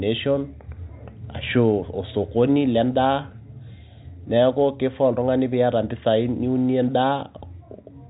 destination ashu osokoni lendaa neeku kifaa oltung'ani niata mpisai niunie endaa